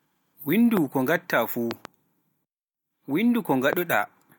Winndu kongatta fuu, winndu ko ngaɗuɗa